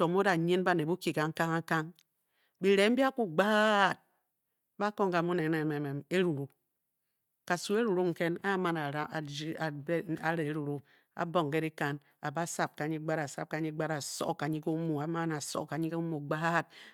to mu o-da nyin baned Boki kangkang kangkang byire mbi akwu gbad, ba kong gamu eruru, kasu eruru nken, a-man a-ram, a-jyi a-re eruru, a-bong ke dyikan, a-ba sab kanyi gbad a-sab ganyi gbad a-so ganyi ke omu, a man a-so ganyi ke omu gbad,